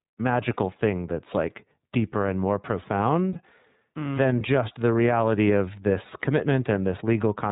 magical thing that's like deeper and more profound. Mm. than just the reality of this commitment and this legal